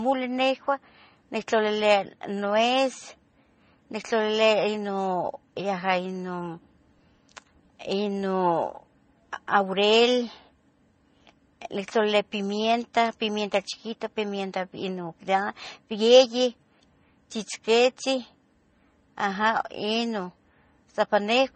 moli nicua nictlalilia nuez, nictlalilia inon yaja Inon aurel, nictolilia pimienta piemienta chiquitia piemienta ino gran pieyi, tzihtziquitzeh aja inon. Occsipa nihcua,